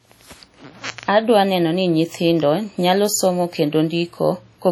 Adwa neno ni nyithindo nyalo somo kendo ndiko